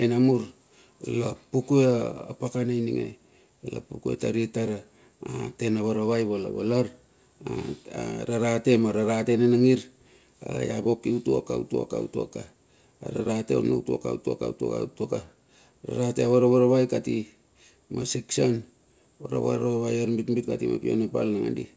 ai namur lapukue apakana ininge, la pukue tari tara tena varavai vala valar, ararate ma rarate nina ngir. Ai avoki utua ka, utia ka, utua ka, ararate ono utua ka, utua ka, utua ka, utua ka, ararate ono ma section. Avaravaravai arbitbit kat, ma pia na pal.